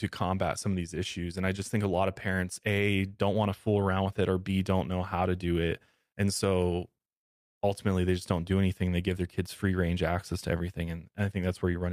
combat some of these issues, and I just think a lot of parents a don't want to fool around with it, or b don't know how to do it, and so ultimately they just don't do anything. They give their kids free range access to everything, and I think that's where you run